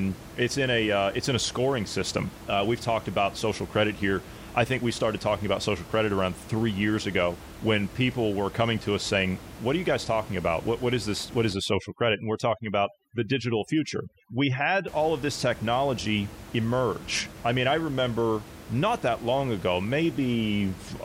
it's in a uh, it's in a scoring system. Uh, we've talked about social credit here. I think we started talking about social credit around three years ago when people were coming to us saying, "What are you guys talking about? What what is this? What is this social credit?" And we're talking about the digital future. We had all of this technology emerge. I mean, I remember not that long ago, maybe